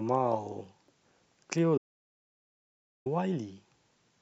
Jamaal Cleola Wiley